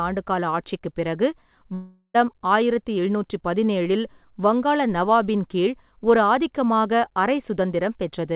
ஆண்டுகால ஆட்சிக்குப் பிறகு, வங்காளம் ஆயிரத்து எழுநூற்றுப் பதினேழில் வங்காள நவாப்பின் கீழ் ஒரு ஆதிக்கமாக அரை சுதந்திரம் பெற்றது.